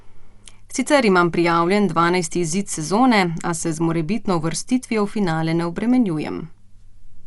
Sicer imam prijavljen dvanajsti izid sezone, a se z morebitno uvrstitvijo v finale ne obremenjujem.